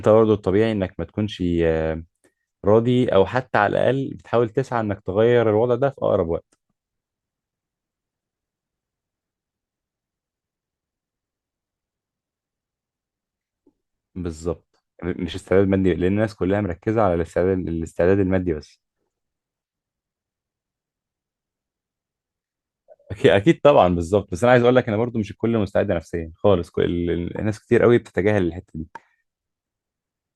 انت برضه الطبيعي انك ما تكونش آه، راضي او حتى على الاقل بتحاول تسعى انك تغير الوضع ده في اقرب وقت بالظبط مش استعداد مادي لان الناس كلها مركزه على الاستعداد الاستعداد المادي بس اكيد اكيد طبعا بالظبط بس انا عايز اقول لك انا برضو مش الكل مستعد نفسيا خالص كل ال- ال- الناس كتير قوي بتتجاهل الحته دي